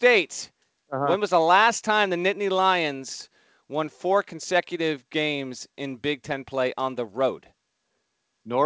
State. Uh-huh. When was the last time the Nittany Lions won four consecutive games in Big Ten play on the road?